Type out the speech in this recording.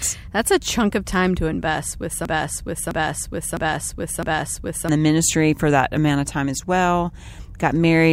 that's, that's a chunk of time to invest with somebody the ministry for that amount of time as well. Got married,